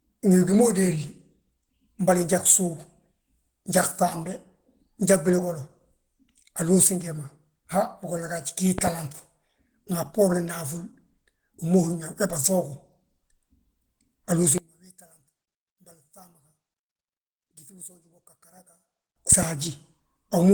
ngi bigi ma udéelini, mboli njan gsuuba, jan gŧaambe, njan gwili golo. Aluusin gee ma, han bigolla gaaj, gii talanŧ nga a bboorin naafúl, wi ma húrin yaa we baŧoogu. Aluusi wi ma wii talanŧ ma ga, gyíŧi bisoonj bóg ga ghara ga, gsaaji, wima